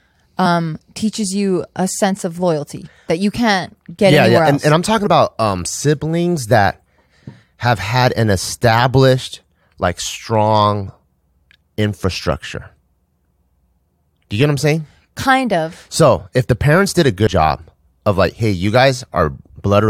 um, teaches you a sense of loyalty that you can't get yeah, anywhere yeah. And, else. and I'm talking about um, siblings that have had an established, like strong infrastructure. Do you get what I'm saying? Kind of. So if the parents did a good job of like, hey, you guys are blood